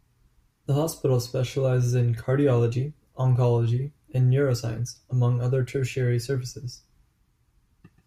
The hospital specialises in cardiology, oncology, and neuroscience, among other tertiary services.